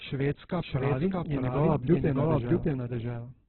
Švedska, pravi, je njegova obljubljena dežela.